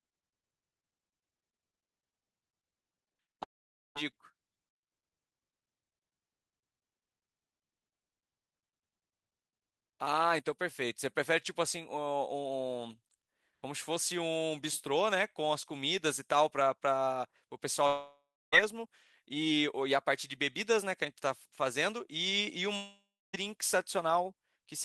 entendi. Ah, então perfeito. Você prefere tipo assim um, um- como se fosse um bistrô, né, com as comidas e tal para para o pessoal mesmo e o- e a parte de bebidas, né, que a gente tá fazendo e, e uma drinks adicional que